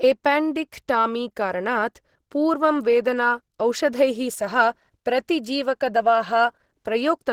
appendectomy करणात् पूर्वं वेदना औषधैः सह प्रतिजीवकदवाः प्रयोक्तव्याः